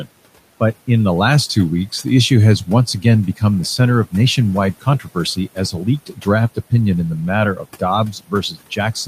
But in the last two weeks, the issue has once again become the center of nationwide controversy as a leaked draft opinion in the matter of Dobbs versus Jackson's